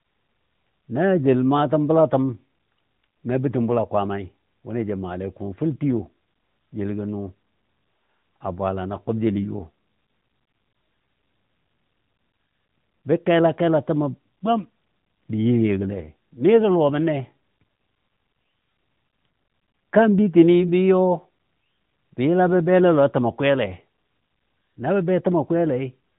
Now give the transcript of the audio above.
na ja jel maatəm bəlatə na bətəm Bula Kwaamai wʊni jə maale kumo fʊltiyo jeligɔ nʊi a bwaala na kʊb jeli yo. Bə kela kela təmɔ gwm ba ye yegɔle mi gə lʊwabən le. Kaam ditini bə yɔ bə yəla bə bele lɔi təmo kwiyale. Na bə be təmɔ kwiyale